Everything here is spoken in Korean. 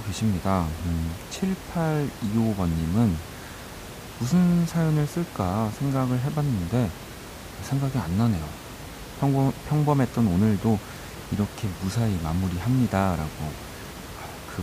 계십니다. 음, 7825번 님은 무슨 사연을 쓸까 생각을 해봤는데 아, 생각이 안 나네요. 평범, 평범했던 오늘도 이렇게 무사히 마무리합니다라고 아,